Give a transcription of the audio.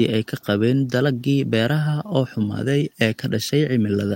ay ka qabeen dalaggii beeraha oo xumaaday ee ka dhashay cimilada.